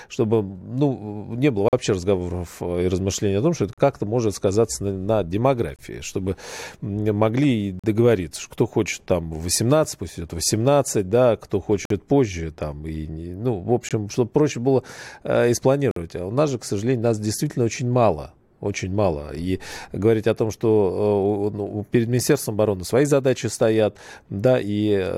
чтобы ну, не было вообще разговоров э, и размышлений о том, что это как-то может сказаться опираться на, на демографии, чтобы могли договориться, кто хочет там 18, пусть идет 18, да, кто хочет позже там, и, ну, в общем, чтобы проще было э, испланировать. А у нас же, к сожалению, нас действительно очень мало очень мало. И говорить о том, что э, ну, перед Министерством обороны свои задачи стоят, да, и э,